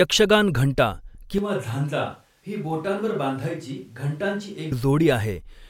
यक्षगान घंटा किंवा झांजा ही बोटांवर बांधायची घंटांची एक जोडी आहे,